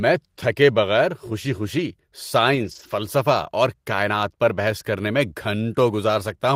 میں تھکے بغیر خوشی خوشی سائنس، فلسفہ اور کائنات پر بحث کرنے میں گھنٹوں گزار سکتا